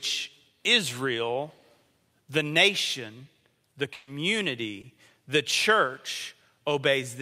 which Israel, the nation, the community, the church obeys